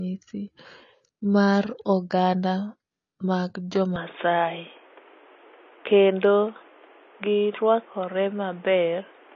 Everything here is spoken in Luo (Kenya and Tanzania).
ranyisi mar oganda mag jo Maasai kendo girwakore maber